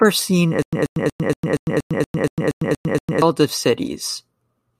scene is world of cities.